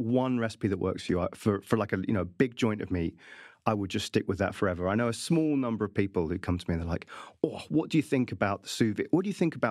one recipe that works for you for for like a you know a big joint of meat I would just stick with that forever. I know a small number of people who come to me and they're like, "Oh, what do you think about the sous vide? What do you think about